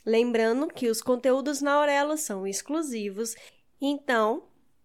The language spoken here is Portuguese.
Lembrando que os conteúdos na Orelo são exclusivos, então